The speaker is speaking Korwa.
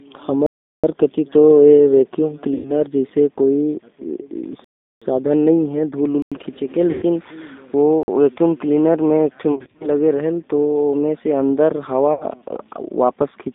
हमर गांव कति ए सब इस्तेमाल नही करथे। लेकिन वैक्यूम क्लीनर म एक ठो मशीन अउ पंखा लगे रहथे।